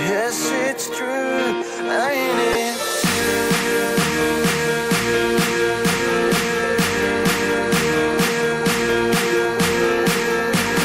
Yes, it's true